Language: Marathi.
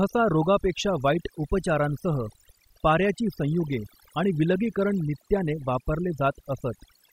सहसा रोगापेक्षा वाईट उपचारांसह, पाऱ्याची संयुगे आणि विलगीकरण नित्याने वापरले जात असत.